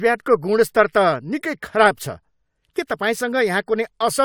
ब्याटको गुणस्तर त निकै खराब छ। के तपाईँसँग यहाँ कुनै असल